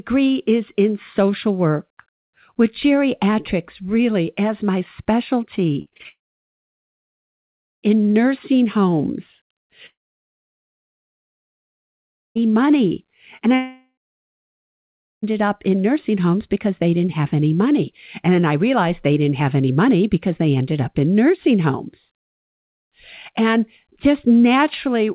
degree is in social work with geriatrics really as my specialty. in nursing homes money and ended up in nursing homes because they didn't have any money. And then I realized they didn't have any money because they ended up in nursing homes. And just naturally,